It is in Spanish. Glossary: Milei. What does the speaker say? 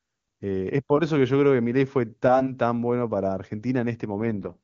Eh, es por eso que yo creo que Milei fue tan, tan bueno para Argentina en este momento.